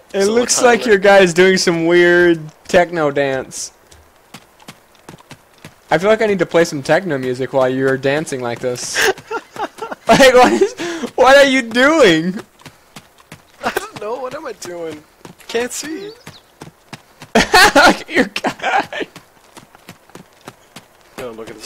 It so looks like your guy is doing some weird techno dance. I feel like I need to play some techno music while you're dancing like this. like, what, is, what are you doing? I don't know, what am I doing? Can't see. look at your guy! Don't look at the